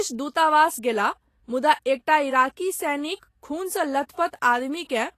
दुतावास गेलाह, मुदा एकटा इराक़ी सैनिक खूनसँ लथपथ आदमीकेँ